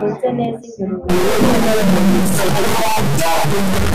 ifunze neza; Ingurube yuje no mu miserege,